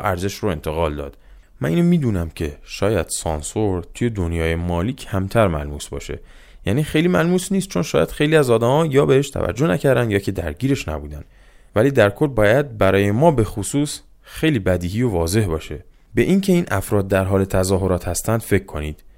ارزش رو انتقال داد من اینو میدونم که شاید سانسور توی دنیای مالی کمتر ملموس باشه یعنی خیلی ملموس نیست چون شاید خیلی از ها یا بهش توجه نکردن یا که درگیرش نبودن ولی در کل باید برای ما به خصوص خیلی بدیهی و واضح باشه به اینکه این افراد در حال تظاهرات هستند فکر کنید